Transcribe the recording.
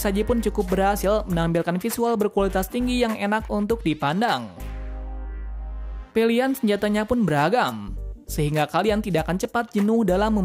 tersaji pun cukup berhasil menampilkan visual berkualitas tinggi yang enak untuk dipandang. Pilihan senjatanya pun beragam, sehingga kalian tidak akan cepat jenuh dalam